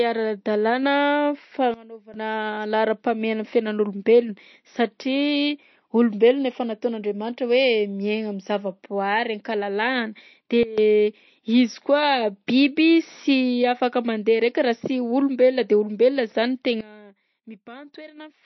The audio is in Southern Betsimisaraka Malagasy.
ara-dalàna fagnanaovana laharam-pahamehana ny fiainan'olombelona satria olombelona efa nataon'Andriamanitra hoe miaigna am'zavaboary ankalalahana, de izy koa biby sy afaka mandeha raika raha sy olombelona de olombelona zany tegna mimbahan-toerana